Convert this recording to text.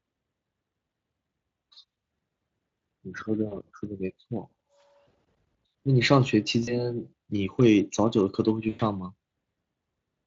你说的说的没错。那你上学期间，你会早九的课都会去上吗？